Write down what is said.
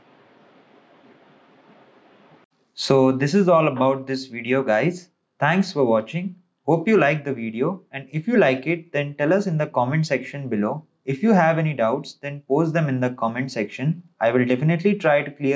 So this is all about this video guys. Thanks for watching. Hope you like the video and if you like it then tell us in the comment section below. If you have any doubts then post them in the comment section I will definitely try to clear